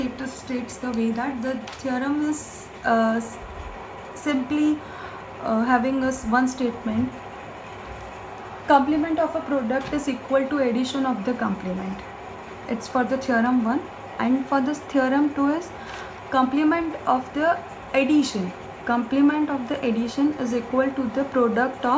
status states the way that the theorem is uh, simply uh, having a one statement complement of a product is equal to addition of the complement it's for the theorem 1 and for this theorem 2 is complement of the addition complement of the addition is equal to the product